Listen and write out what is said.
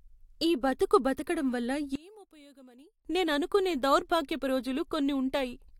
ఈ బతుకు బతకడం వల్ల ఏం ఉపయోగం అని నేను అనుకునే దౌర్భాగ్యపు రోజులు కొన్ని ఉంటాయి.